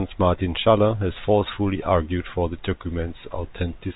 Martin Schaller has forcefully argued for the document's authenticity.